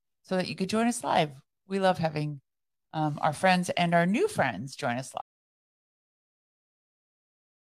so that you could join us live. We love having um, our friends and our new friends join us